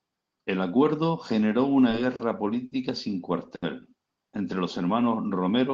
El acuerdo generó una guerra política sin cuartel, entre los hermanos Romero